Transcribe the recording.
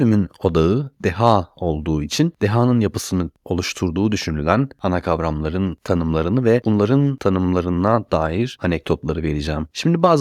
bölümün odağı deha olduğu için dehanın yapısını oluşturduğu düşünülen ana kavramların tanımlarını ve bunların tanımlarına dair anekdotları vereceğim. Şimdi bazı